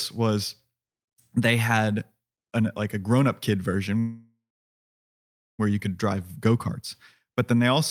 was they had an, like a grown-up kid version where you could drive go-karts. But then they also